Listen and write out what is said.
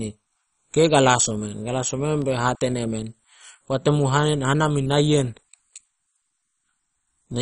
nit. Ok, galas omen. Galas omen beyouh hate nemen, poat emu hana mui nayen